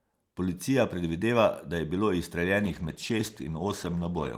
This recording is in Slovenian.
Policija predvideva, da je bilo izstreljenih med šest in osem nabojev.